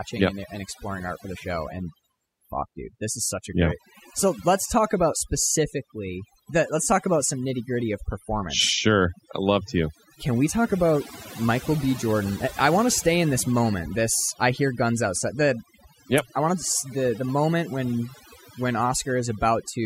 watching and, and exploring art for the show, and fuck, dude. This is such a yeah. great. So let's talk about specifically that. Let's talk about some nitty gritty of performance. Sure, I love to. Can we talk about Michael B. Jordan? I, I want to stay in this moment. This I hear guns outside. The yep. I wanted to, the the moment when when Oscar is about